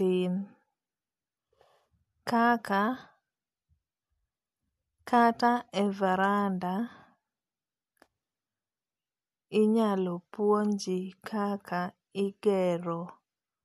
kaka kata e varanda inyalo puonji kaka igero